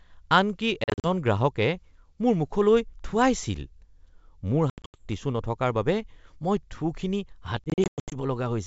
আনকি এজন গ্ৰাহকে মোৰ মুখলৈ থুৱাইছিল। মোৰ হাতত টিছু নথকাৰ বাবে মই থুখিনি হাতেৰেই মচিব লগা